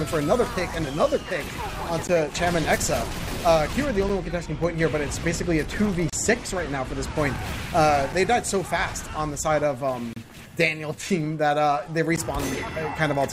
for another pick and another pick onto and Exa. Uh, Kira the only one contesting point here, but it's basically a 2v6 right now for this point. Uh, they died so fast on the side of um, Daniel team that uh, they respawned kind of all